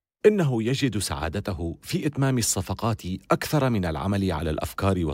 انه يجد سعادته في اتمام الصفقات اكثر من العمل على الافكار